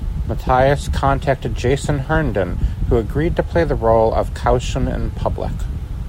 Matias contacted Jason Herndon who agreed to play the role of Caushun in public.